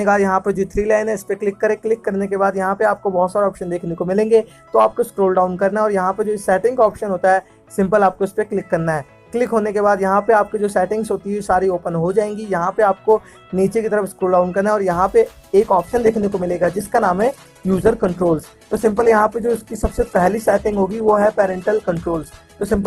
के बाद यहाँ पर जो थ्री लाइन है इस पर क्लिक करें क्लिक करने के बाद यहाँ पे आपको बहुत सारे ऑप्शन देखने को मिलेंगे तो आपको स्क्रॉल डाउन करना है और यहाँ पर जो सेटिंग का ऑप्शन होता है सिंपल आपको इस पर क्लिक करना है क्लिक होने के बाद यहाँ पे आपकी जो सेटिंग्स होती है सारी ओपन हो जाएंगी यहाँ पे आपको नीचे की तरफ स्क्रोल डाउन करना है और यहाँ पे एक ऑप्शन देखने को मिलेगा जिसका नाम है यूज़र कंट्रोल्स तो सिंपल यहाँ पे जो इसकी सबसे पहली सेटिंग होगी वो है पेरेंटल कंट्रोल्स तो सिंपल